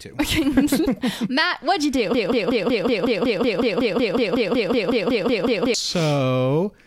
to. Matt, what'd you do? So